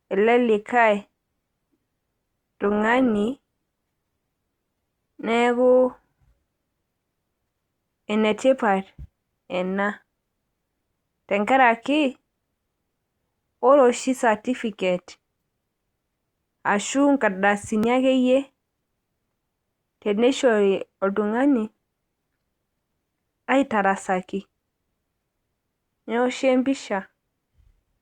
ele likae tungani neaku enetipat ena. Tenkaraki ore oshisatipijet ashuu nkardasini akeyie teneishori oltungani aitarasaki neoshi empisha